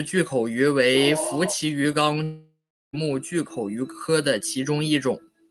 巨口鱼为辐鳍鱼纲目巨口鱼科的其中一种。